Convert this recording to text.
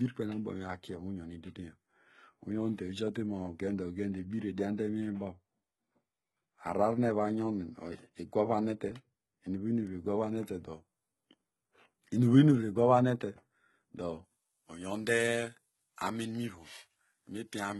ebirkpe nu abomuakiyo uyonde ma ijatema a ugenda gende ebiryo idiande minwibaw arar nuwanyom igwavahriede inam vronuvio igvahnete dọ, inuvronuvro igwavahnade dọ uyonde amin vi, imipiany